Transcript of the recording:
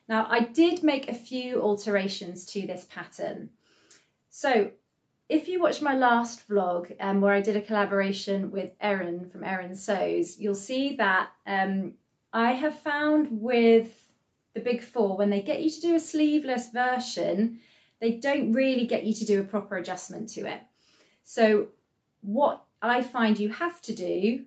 Now I did make a few alterations to this pattern. So if you watch my last vlog um, where I did a collaboration with Erin from Erin Sews, you'll see that um, I have found with the big four, when they get you to do a sleeveless version, they don't really get you to do a proper adjustment to it. So what I find you have to do